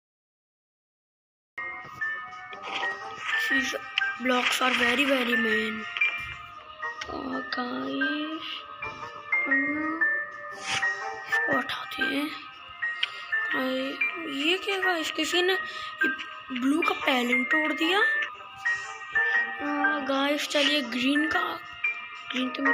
scissor blocks are very very main और guys इसको उठाते हैं ये क्या गाइस किसी ने ब्लू का पैलेट तोड़ दिया गाइस हाँ, चलिए ग्रीन का ग्रीन तो मेरे